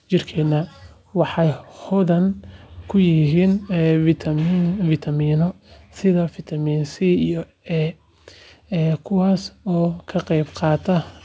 jirkeena. Waxay hodan ku yihiin fiitamiinno sida fiitamiin C iyo A, kuwaas oo ka qayb qaata